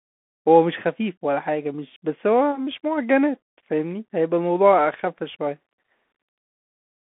هو مش خفيف ولا حاجة مش بس هو مش معجنات فاهمني هيبقى الموضوع اخف شوية